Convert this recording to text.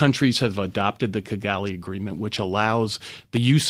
countries have adopted the Kigali Agreement, which allows the use